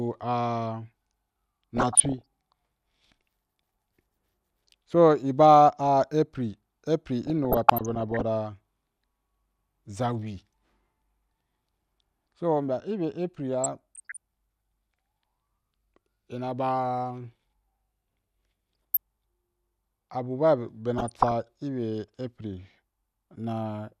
a nnatwi so i ba a april, april i nu wapan bea na bau dan zawi, so u mbya i bea april a i na ba abu ba bea na tsa i bea april na